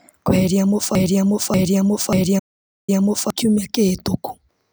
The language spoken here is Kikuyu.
Kweheria mũbango kiumia kĩhetũku .